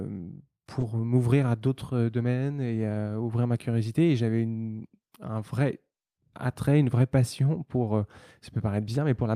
pour m'ouvrir à d'autres domaines et ouvrir ma curiosité. Et j'avais un vrai attrait, une vraie passion pour, ça peut paraître bizarre, mais pour la